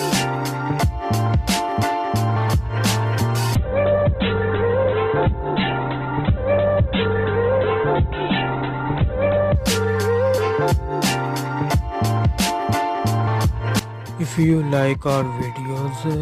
if you like our videos